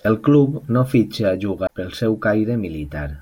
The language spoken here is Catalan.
El club no fitxa jugadors pel seu caire militar.